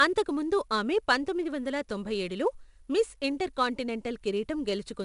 అంతకుముందు ఆమె పంతొమ్మిది వందల తొంభై ఏడులో మిస్ ఇంటెర్కాంటినెంటల్ కిరీటం గెలుచుకుంది.